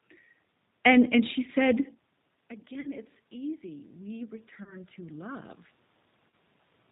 And and she said, again, it's easy. We return to love.